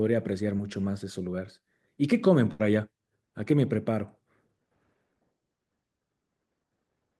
podría apreciar mucho más esos lugares. ¿Y qué comen por allá? ¿A qué me preparo?